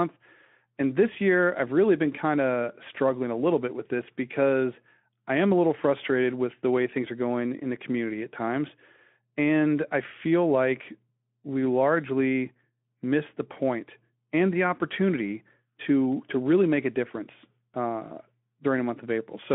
month. And this year, I've really been kind of struggling a little bit with this because – I am a little frustrated with the way things are going in the community at times. And I feel like we largely missed the point and the opportunity to to really make a difference uh, during the month of April. So